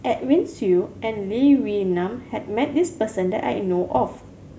Edwin Siew and Lee Wee Nam has met this person that I know of